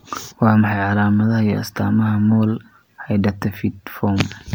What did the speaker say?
Waa maxay calaamadaha iyo astaamaha mole Hydatidform?